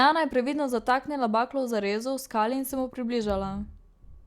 je previdno zataknila baklo v zarezo v skali in se mu približala.